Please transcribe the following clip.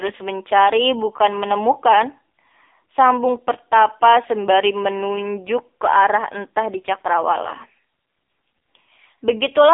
terus mencari bukan menemukan, sambung pertapa sembari menunjuk ke arah entah di cakrawala. Begitulah